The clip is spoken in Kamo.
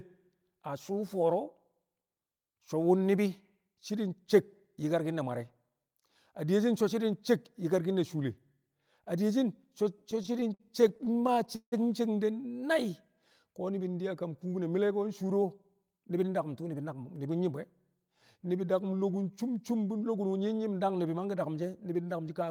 shuu fọo̱ro̱ so̱ wo̱m ni̱bi̱ shi̱ di̱ cek yi̱karki̱n nware̱ adiyeshi̱n so̱ shi̱ di̱ cek yi̱karki̱n ne̱ shuule adiyeshi̱n so̱ shi̱ di̱ cek mmaa cekki̱n cekki̱n de̱ nai̱ ko̱ ni̱bi̱ di a kam kubine mi̱le̱ ko̱ nshuu de̱ ni̱bi̱ daku̱m tu̱u̱ ni̱bi̱ ni̱bi̱ nyi̱m bu̱ e̱ ni̱bi̱ daku̱m lo̱ku̱n cum cum bu lo̱ku̱n wu̱ nyi̱ nyi̱m dang ni̱bi̱ mangke̱ daku̱m shi̱ e̱ ni̱bi̱ daku̱m shi̱ ka